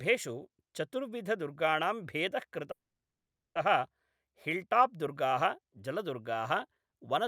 चतुर्विधदुर्गाणां भेदः कृतः हिल्टॉप् दुर्गाः, जलदुर्गाः,